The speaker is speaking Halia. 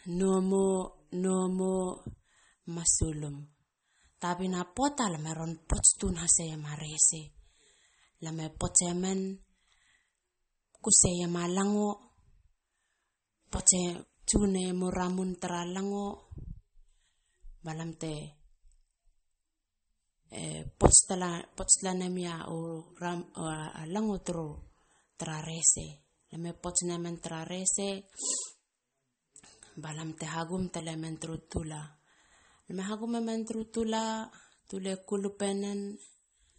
Nou mo. nou mo. masulum. Tana poata llam e ron pots tun hasema rese. lam e potsemen. kuse iema lango. tsuneiemu ramun tara lango. balamte pots tala nemia lango tara rese. balam te hagum talemen turu tulalame hagumemen turu tula. Tule kulupenen